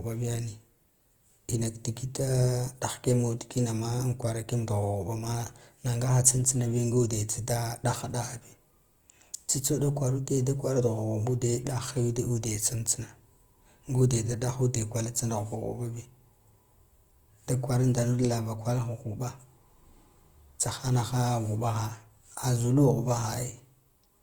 ghuba bigani ina ka di gife ɗah kigamud kinama da kwara kiyama da ghuɓ ghuɓama na ngaha tsinatsinabi nga ude da-ɗah ha ɗah ha bi tsitsa kwarade da kwara da ghuɓ ghuɓo de ɗah we ude tsintsina ngude da dah ude kwal tsi na ghub ghuɓa bi da kwara ndarud lava kwal ghuɓ ghuɓa tsa hanaha ghuɓaha a zulu ghuɓaha ai